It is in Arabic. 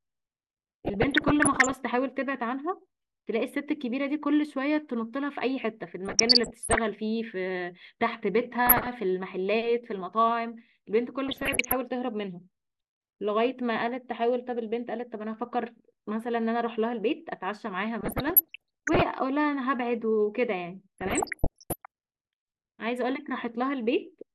البنت كل ما خلاص تحاول تبعد عنها تلاقي الست الكبيرة دي كل شوية تنط لها في أي حتة في المكان اللي بتشتغل فيه في تحت بيتها في المحلات في المطاعم البنت كل شوية بتحاول تهرب منها لغاية ما قالت تحاول طب البنت قالت طب أنا هفكر مثلا إن أنا أروح لها البيت أتعشى معاها مثلا وأقول لها أنا هبعد وكده يعني تمام عايزة أقولك راحت لها البيت